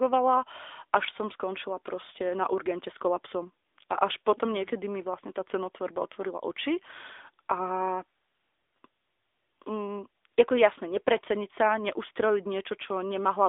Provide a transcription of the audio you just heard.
fungovala, až som skončila proste na urgente s kolapsom. A až potom mhm. niekedy mi vlastne tá cenotvorba otvorila oči. A mm, ako jasné, nepreceniť sa, neustreliť niečo, čo nemá hlavu